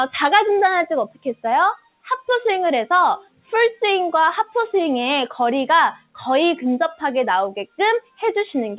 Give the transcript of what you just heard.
자가 진단할 때는 어떻게 했어요? 하프 스윙을 해서 풀스윙과 하프 스윙의 거리가 거의 근접하게 나오게끔 해주시는